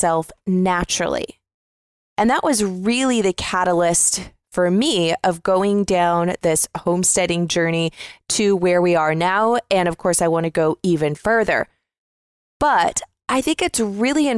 naturally. And that was really the catalyst for me of going down this homesteading journey to where we are now. And of course, I want to go even further. But I think it's really